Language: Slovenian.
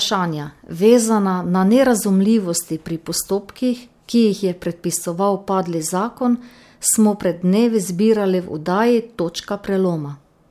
vprašanja, vezana na nerazumljivosti pri postopkih, ki jih je predpisoval padli zakon, smo pred dnevi zbirali v oddaji Točka preloma.